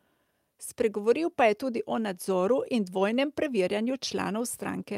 Spregovoril pa je tudi o nadzoru in dvojnem preverjanju članov stranke.